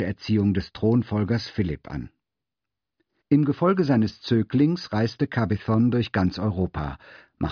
Erziehung des Thronfolgers Philipp an. Im Gefolge seines Zöglings reiste Cabezon durch ganz Europa,